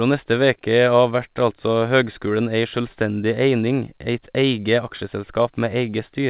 Frå neste veke av vert altså høgskulen ei sjølvstendig eining, eit eige aksjeselskap med eige styre.